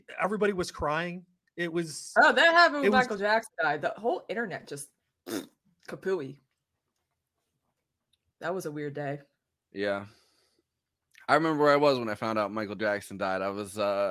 everybody was crying. It was Oh, that happened when Michael was, Jackson died. The whole internet just Kapui. That was a weird day. Yeah. I remember where I was when I found out Michael Jackson died. I was uh